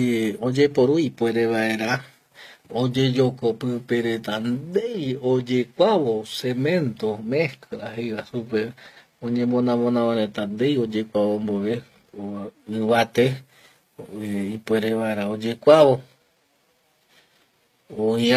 oyeporu ipuere vaera oyeoko pipe reta ndei ndei oyekuavo cemento mescla jeiva supe oñemona monava reta ndei oyekuavo mbove o ivate ipuere vaera oyekuavo oiara